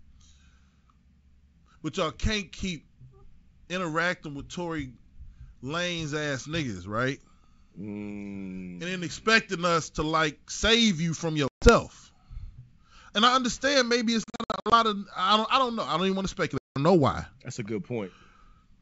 but y'all can't keep interacting with Tory Lanez's ass niggas, right? Mm. And then expecting us to like save you from yourself. And I understand maybe it's not a, a lot of I don't I don't know I don't even want to speculate don't know why. That's a good point.